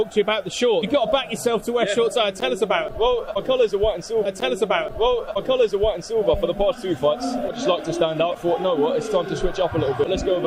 to you about the shorts. You've got to back yourself to wear yeah. shorts are. Uh, tell us about it. Well, my colours are white and silver for the past two fights. I just like to stand out. Thought, no, what, it's time to switch up a little bit. Let's go with